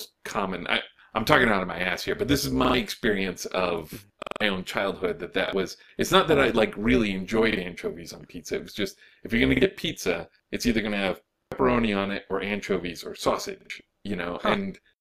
common. I, I'm talking out of my ass here, but this is my experience of, mm-hmm. of, my own childhood that that was, it's not that I like really enjoyed anchovies on pizza. It was just, if you're going to get pizza, it's either going to have pepperoni on it or anchovies or sausage, you know, huh. and